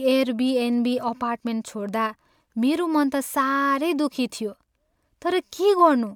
Airbnb apartment छोड्दा मेरो मन त साह्रै दुखी थियो, तर के गर्नु